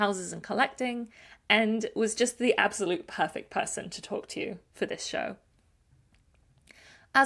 houses and collecting, and was just the absolute perfect person to talk to for this show. As